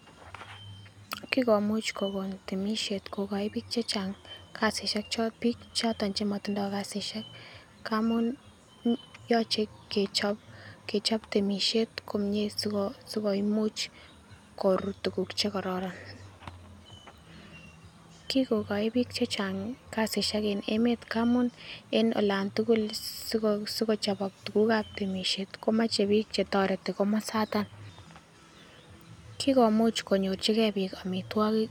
Kikomuch kokon temisiet kokoi biik chechang' kasisiek chon biik choton chemotindoi kasisiek ngamun yoche kechop kechop temisiet komie sikomuch korut tuguk chekororon. Kikokoi biik chechang' kasisiek en emet ngamun en olan tugul sikochobok tugukab temisiet komoche biik chetoreti komosoton. Kikomuch konyorchikei biik omitwogik